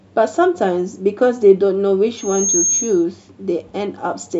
but sometimes because they don't know which one to choose they end up staying